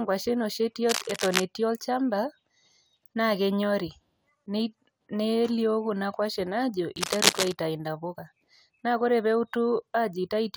inkuashen oshi eton etii olchamba naa kenyori nelio kuna kuashen ajo iterutua aitayu intapuka naa kore peutu ajo itaitio